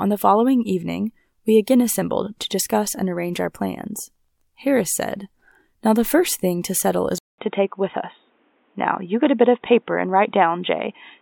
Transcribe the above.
on the following evening, we again assembled to discuss and arrange our plans. Harris said, Now the first thing to settle is what to take with us. Now, you get a bit of paper and write down, Jay,